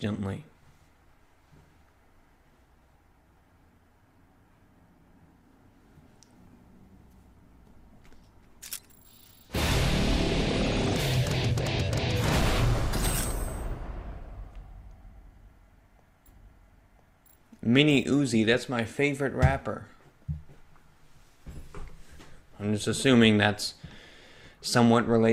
instantly. Mini Uzi, that's my favorite rapper. I'm just assuming that's somewhat related